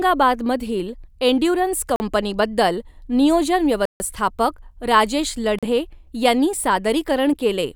औरंगाबादमधील endurance कंपनीबद्दल नियोजन व्यवस्थापक राजेश लढे यांनी सादरीकरण केले.